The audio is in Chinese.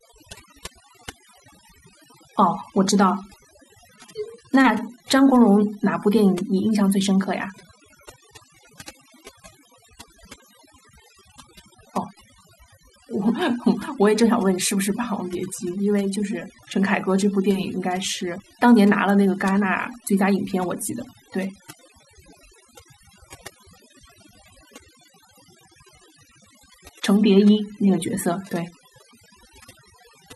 哦，我知道。那张国荣哪部电影你印象最深刻呀？哦，我 我也正想问是不是《霸王别姬》，因为就是陈凯歌这部电影应该是当年拿了那个戛纳最佳影片，我记得。对，程蝶衣那个角色，对。